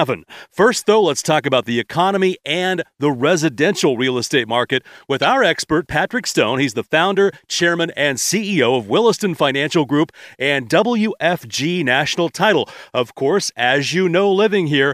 First, though, let's talk about the economy and the residential real estate market with our expert, Patrick Stone. He's the founder, chairman, and CEO of Williston Financial Group. And WFG national title. Of course, as you know, living here,